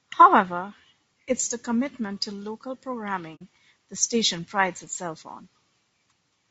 However, it's the commitment to local programming the station prides itself on.